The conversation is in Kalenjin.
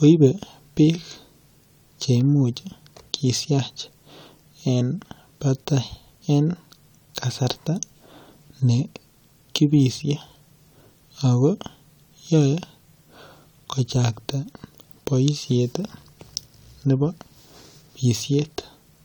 bek Che Imuch kisyach en batai en kasarta ne kibisye ago yoe kochakta boisiet nebo bisyet